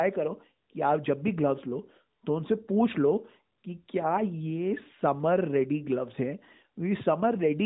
करो कि आप जब भी ग्लव्स लो तो उनसे पूछ लो कि क्या ये समर रेडी ग्लव्स हैं तो ये समर रेडी